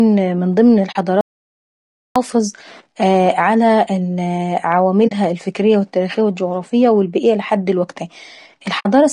من ضمن الحضارات اتحافظ على عواملها الفكرية والتاريخية والجغرافية والبيئية لحد دلوكتاي. الحضاروة